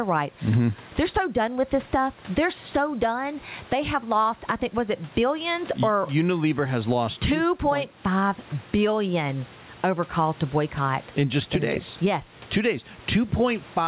right, mm-hmm. They're so done with this stuff. They're so done. They have lost, I think, was it billions or Unilever has lost two point five billion over call to boycott in just two in days. Just, yes. Two days. $2.5